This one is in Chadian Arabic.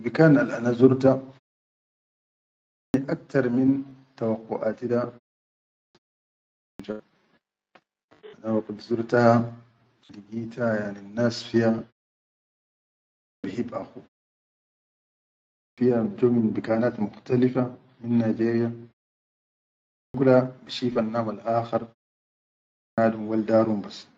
Albikan al ana zurta aktar min tawaqquaʼati da Abuja, ana waqit zurtaha ligita yani annas fiya bihib akhu, fiya jo min bikanat mukhtalifa min Nigeria kula bishifannam al-khar nadrum wal darum bas,